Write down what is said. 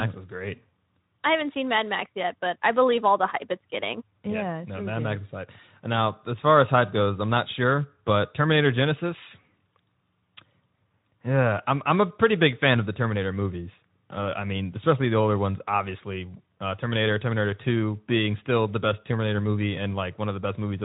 Max was great. I haven't seen Mad Max yet, but I believe all the hype it's getting. Yeah, yeah it's no, really Mad good. Max is hype. Now, as far as hype goes, I'm not sure, but Terminator Genisys. Yeah, I'm I'm a pretty big fan of the Terminator movies. Uh, I mean, especially the older ones. Obviously, uh, Terminator, Terminator Two being still the best Terminator movie and like one of the best movies